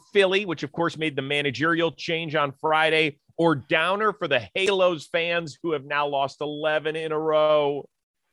Philly, which of course made the managerial change on Friday, or downer for the Halos fans who have now lost 11 in a row?